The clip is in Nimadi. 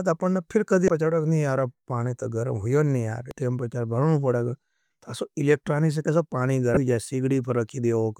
ज्यादा बढ़ जावेगा। असो इलेक्ट्रॉनिक से पानी गरम होई जाए, असो सीगड़ी पर रख दो,